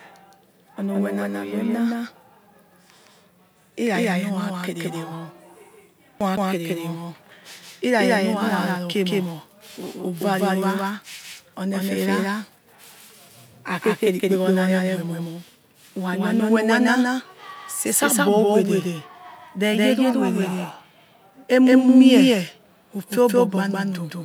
ono owenanuyema ira yenurakeremoh nurakeremoh irayornurarokie emor uvare owa onefera akhe keri ikpe gboro na re guemor ukha gour oni owenana sesabor uwe re reyere uwere emumie ufio obo gbanudu